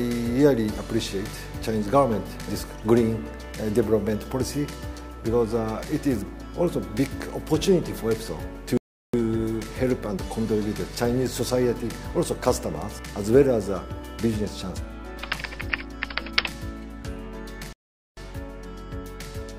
really appreciate Chinese government, this green uh, development policy, because uh, it is also big opportunity for Epson to help and contribute to Chinese society, also customers, as well as a uh, business chance.